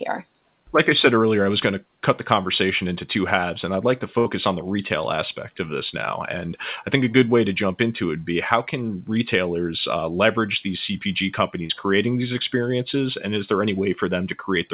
here. Like I said earlier, I was going to cut the conversation into two halves, and I'd like to focus on the retail aspect of this now. And I think a good way to jump into it would be how can retailers uh, leverage these CPG companies creating these experiences, and is there any way for them to create